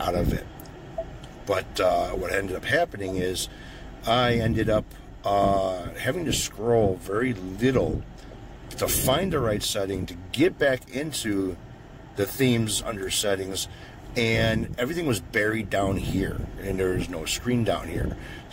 out of it. But uh, what ended up happening is I ended up uh, having to scroll very little to find the right setting, to get back into the themes under settings. And everything was buried down here, and there was no screen down here.